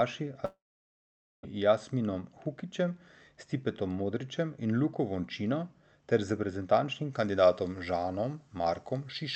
Jasminom Hukićem, Stipetom Modrićem in Luko Vončino ter z reprezentančnim kandidatom Žanom Markom Šiškom.